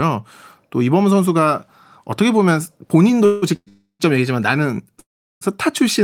또 이범호 선수가 어떻게 보면 본인도 직접 얘기지만 나는 스타 출신은